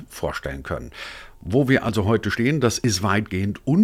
vorstellen können. Wo wir also heute stehen, das ist weitgehend